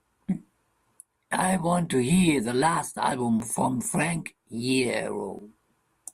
I want to hear the last album from Frank Iero